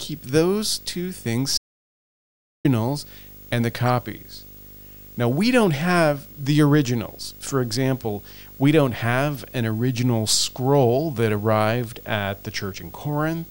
keep those two things originals and the copies. Now, we don't have the originals. For example, we don't have an original scroll that arrived at the church in Corinth